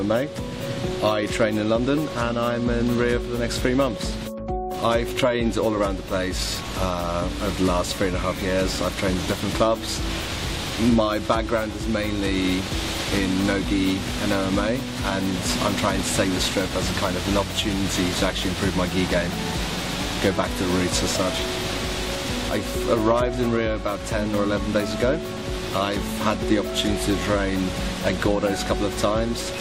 I train in London and I'm in Rio for the next three months. I've trained all around the place uh, over the last three and a half years. I've trained in different clubs. My background is mainly in Nogi and MMA and I'm trying to take this trip as a kind of an opportunity to actually improve my gi game, go back to the roots as such. I arrived in Rio about 10 or 11 days ago. I've had the opportunity to train at Gordo's a couple of times